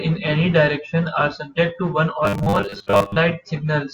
in any direction are subject to one or more stoplight signals.